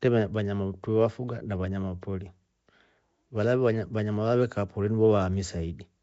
kwetre vanyama twefuga na vanyama pori, vanyama valya vekaa pori ve vaami saidi